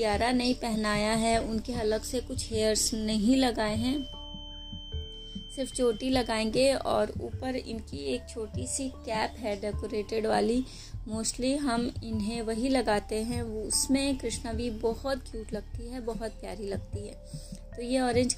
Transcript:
Tiara नहीं पहनाया है उनके अलग से कुछ हेयर्स नहीं लगाए हैं सिर्फ चोटी लगाएंगे और ऊपर इनकी एक छोटी सी कैप है डेकोरेटेड वाली मोस्टली हम इन्हें वही लगाते हैं वो उसमें कृष्णा भी बहुत क्यूट लगती है बहुत प्यारी लगती है तो ये ऑरेंज